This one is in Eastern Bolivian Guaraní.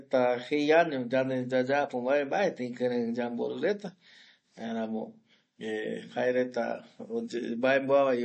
reta jeiaño yande yayapo mbae, mbaeti ikirei yambori reta jaeramo jae reta mbaemboavai